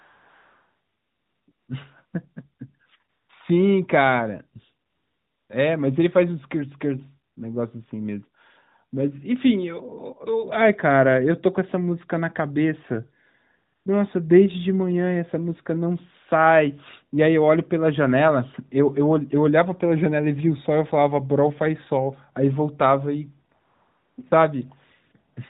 Sim, cara. É, mas ele faz uns Curse, Curse, negócio assim mesmo. Mas, enfim, eu, eu- ai, cara, eu tô com essa música na cabeça. Nossa, desde de manhã essa música não sai. E aí eu olho pela janela, eu, eu, ol- eu olhava pela janela e via o sol, eu falava, bro, faz sol. Aí voltava e, sabe?